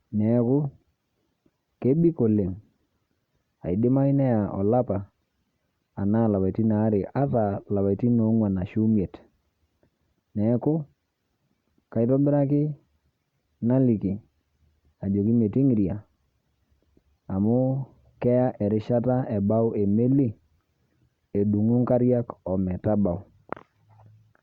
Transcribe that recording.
Neaku, kebik oleng', aidimayu naa olapa, anaa lapaitin aare ataa lapaitin ong'uan ashu imiet neaku kaitobiraki naliki ajoki meting'iria amu keya erishata ebau emeli edung'u nkariak ometabau.